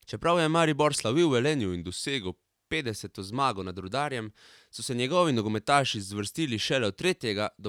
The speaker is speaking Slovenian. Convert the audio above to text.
Čeprav je Maribor slavil v Velenju in dosegel petdeseto zmago nad Rudarjem, so se njegovi nogometaši zvrstili šele od tretjega do